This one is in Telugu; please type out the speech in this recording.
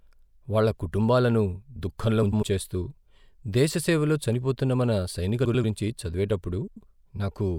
వాళ్ళ కుటుంబాలను దుఖంలో ముంచేస్తూ, దేశ సేవలో చనిపోతున్న మన సైనికుల గురించి చదివేటప్పుడు నాకు